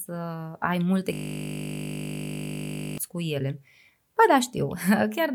să ai multe lupți cu ele. Ba da, știu. Chiar